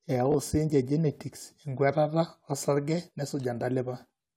eyau sinje genetics enkwetata osarge nesuj entalipa